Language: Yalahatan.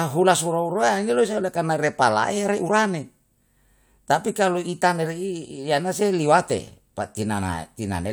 urahula sulaura ne lo karna repalae rai urane, tapi itane re'i yanase liwate, patinanae tinanele